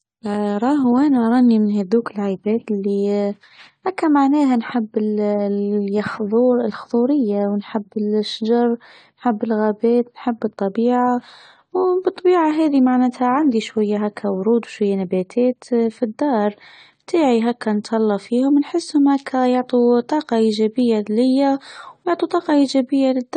راهو وانا راني من هدوك الايباد اللي هكا معناها نحب اليخضور -الخضوريه ونحب الشجر حب الغابات نحب الطبيعه وبطبيعه هذه معناتها عندي شويه هكا ورود. وشويه نباتات في الدار تاعي هكا نتطلع فيهم ونحسهم هكا يعطوا طاقه ايجابيه ليا وطاقه ايجابيه